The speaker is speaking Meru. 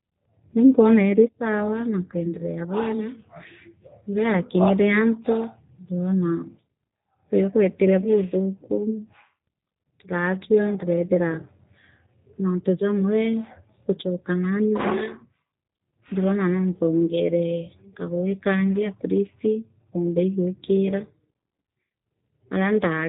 nalikwoneeri sawa nankeendee lea bwega kwirio yaakinyire antu ndirooria kwio bwetiru buuthuu ndiraajua ndireethira mantu jamwe ngachooka naa nyuma ndiroona noo mpongeene kagungi kaangi atleast mpumbe li guukira aria ndari